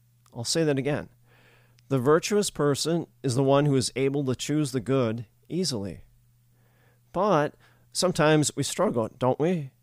I'll say that again. The virtuous person is the one who is able to choose the good easily. But sometimes we struggle, don't we?